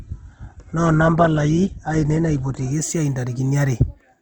noona mpalai ainei naipotieki esiai ntarikini are